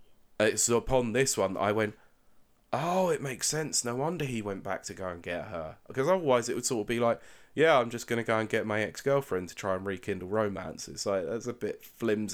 It's upon this one I went, oh, it makes sense. No wonder he went back to go and get her. Because otherwise, it would sort of be like, yeah, I'm just going to go and get my ex girlfriend to try and rekindle romance. It's like, that's a bit flimsy